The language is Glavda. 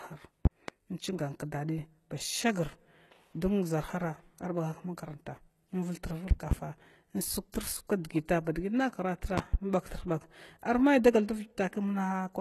kʒarhar inchinga dadi, ba shag don mun ʒarhara ar bagana kmamakaranta in vultur vulg kafa in sugtur sug bakdi nag hratra in bagtrbag ar mai takiya davig takiya